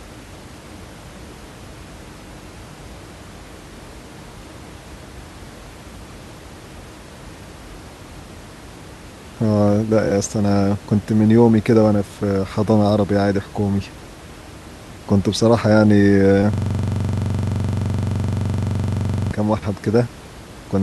اه لا يا اسطى انا كنت من يومي كده وانا في حضانه عربي عادي حكومي كنت بصراحه يعني آه، وكم واحد كده كنا